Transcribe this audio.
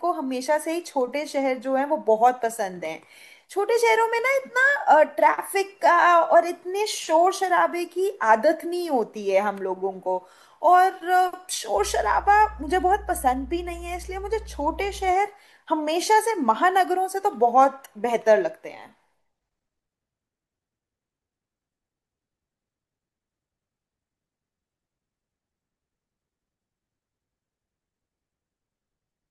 को हमेशा से ही छोटे शहर जो हैं वो बहुत पसंद हैं छोटे शहरों में ना इतना ट्रैफिक का और इतने शोर शराबे की आदत नहीं होती है हम लोगों को और अ, शोर शराबा मुझे बहुत पसंद भी नहीं है इसलिए मुझे छोटे शहर हमेशा से महानगरों से तो बहुत बेहतर लगते हैं